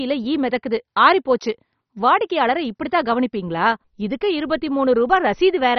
ஈ மெதக்குது, ஆறிப் போச்சு. வாடிக்கையாளர இப்படித் தான் கவனிப்பீங்களா? இதுக்கு இருபத்தி மூனு ரூபா ரசீது வேற.